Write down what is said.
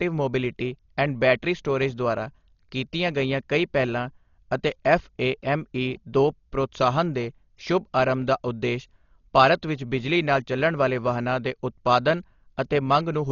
mobility and battery storage ਦੁਆਰਾ ਕੀਤੀਆਂ ਗਈਆਂ ਕਈ ਪਹਿਲਾਂ ਅਤੇ ਐੱਫਏਐੱਮਈ ਦੋ ਪ੍ਰੋਤਸਾਹਨ ਦੇ ਸ਼ੁਭ ਆਰੰਭ ਦਾ ਉਦੇਸ਼ ਭਾਰਤ ਵਿੱਚ ਬਿਜਲੀ ਨਾਲ ਚੱਲਣ ਵਾਲੇ ਵਾਹਨਾਂ ਦੇ ਉਤਪਾਦਨ ਅਤੇ ਮੰਗ ਨੂੰ